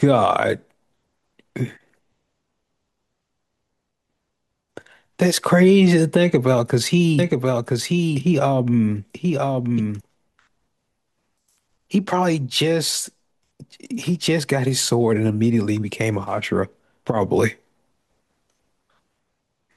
God, that's crazy to think about because he he um he, he probably just he just got his sword and immediately became a Hashira, probably.